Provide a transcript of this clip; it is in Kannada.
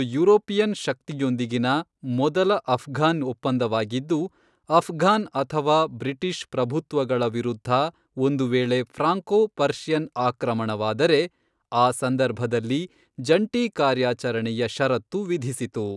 ಯುರೋಪಿಯನ್ ಶಕ್ತಿಯೊಂದಿಗಿನ ಮೊದಲ ಅಫ್ಘಾನ್ ಒಪ್ಪಂದವಾಗಿದ್ದು, ಅಫ್ಘಾನ್ ಅಥವಾ ಬ್ರಿಟಿಷ್ ಪ್ರಭುತ್ವಗಳ ವಿರುದ್ಧ ಒಂದುವೇಳೆ ಫ್ರಾಂಕೋ ಪರ್ಷಿಯನ್ ಆಕ್ರಮಣವಾದರೆ ಆ ಸಂದರ್ಭದಲ್ಲಿ ಜಂಟಿ ಕಾರ್ಯಾಚರಣೆಯ ಷರತ್ತು ವಿಧಿಸಿತು.